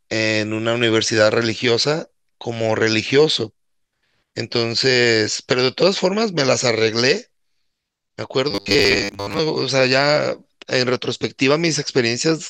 en una universidad religiosa como religioso. Entonces, pero de todas formas me las arreglé. Me acuerdo que, bueno, o sea, ya en retrospectiva mis experiencias,